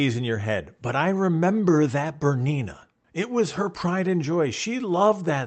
in your head, but I remember that Bernina. It was her pride and joy. She loved that